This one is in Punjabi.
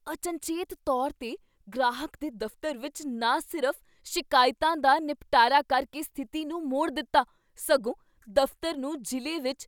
ਅਚਨਚੇਤ ਤੌਰ 'ਤੇ ਗ੍ਰਾਹਕ ਦੇ ਦਫ਼ਤਰ ਵਿਚ ਨਾ ਸਿਰਫ਼ ਸ਼ਿਕਾਇਤਾਂ ਦਾ ਨਿਪਟਾਰਾ ਕਰਕੇ ਸਥਿਤੀ ਨੂੰ ਮੋੜ ਦਿੱਤਾ, ਸਗੋਂ ਦਫ਼ਤਰ ਨੂੰ ਜ਼ਿਲ੍ਹੇ ਵਿਚ